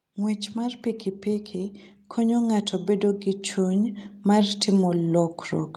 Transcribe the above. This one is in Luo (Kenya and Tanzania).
Ng'wech mar pikipiki konyo ng'ato bedo gi chuny mar timo lokruok.